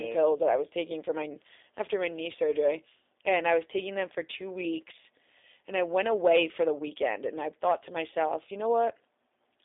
and pills that I was taking for my after my knee surgery, and I was taking them for two weeks, and I went away for the weekend, and I thought to myself, you know what?